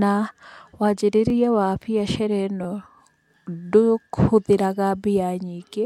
na wanjĩrĩria wa mbiacara ĩno ndũhũthĩraga mbia nyingĩ